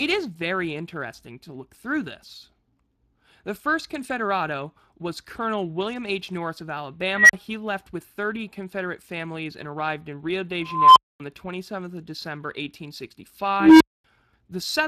it is very interesting to look through this. The first Confederado was Colonel William H. Norris of Alabama. He left with 30 Confederate families and arrived in Rio de on the 27th of December, 1865. The